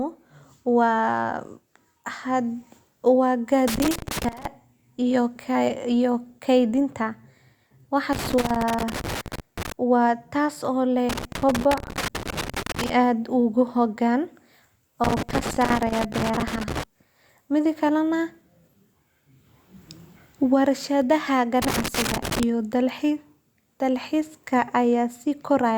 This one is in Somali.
waa ganacsiga iyo kalluumeysiga. Kisumu, oo ku taalla galbeedka Kenya, waxay ku taagan tahay harada Victoria taasoo ka dhigaysa xarun muhiim ah oo kalluumeysi. Ganacsiga kalluunka, gaar ahaan nooca loo yaqaan 'Nile Perch', ayaa ah midka ugu badan ee dakhliga soo geliya magaalada. Sidoo kale, Kisumu waa xarun muhiim ah oo ganacsi oo